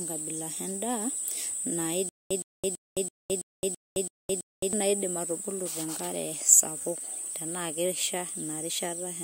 enkabila endaa naidim naidim atubulu tenkare sapuk tena kesha ina rishata